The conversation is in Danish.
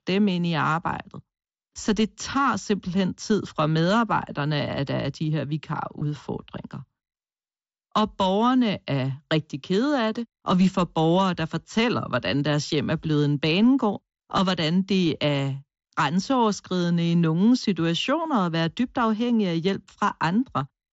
dem ind i arbejdet. Så det tager simpelthen tid fra medarbejderne, at der er de her vikarudfordringer. Og borgerne er rigtig kede af det, og vi får borgere, der fortæller, hvordan deres hjem er blevet en banegård, og hvordan det er grænseoverskridende i nogle situationer at være dybt afhængig af hjælp fra andre,